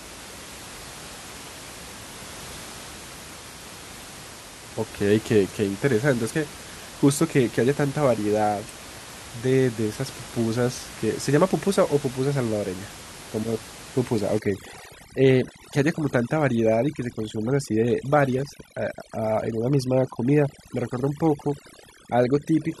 ok, qué, qué interesante. Es que justo que, que haya tanta variedad de, de esas pupusas que. ¿Se llama pupusa o pupusa salvadoreña? Como pupusa, ok. eh, que haya como tanta variedad y que se consuman así de varias a- a- en una misma comida, me recuerda un poco a algo típico